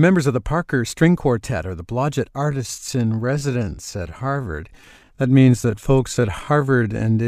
members of the Parker String Quartet are the Blodgett artists in residence at Harvard. That means that folks at Harvard and